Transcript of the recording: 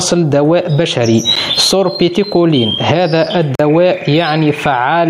دواء بشري سوربيتيكولين هذا الدواء يعني فعال